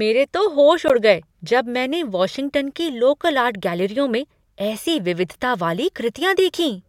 मेरे तो होश उढ़ गए जब मैंने वाशिंगटन की लोकल आर्ट गैलरियों में ऐसी विविधता वाली कृतियाँ देखीं।